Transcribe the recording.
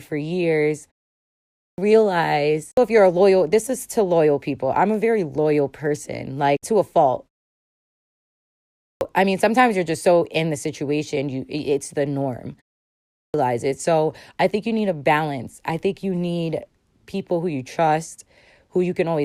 for years, realize oh, if you're a loyal, this is to loyal people. I'm a very loyal person, like to a fault. I mean, sometimes you're just so in the situation, you it's the norm realize it. So, I think you need a balance. I think you need people who you trust who you can always